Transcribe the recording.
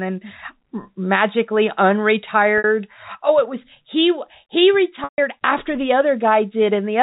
then magically unretired. Oh, it was he he retired after the other guy did and the